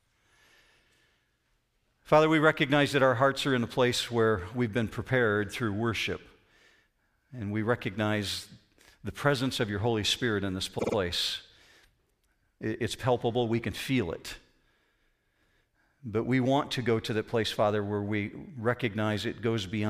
Father, we recognize that our hearts are in a place where we've been prepared through worship, and we recognize the presence of your Holy Spirit in this place. It's palpable, we can feel it. But we want to go to that place, Father, where we recognize it goes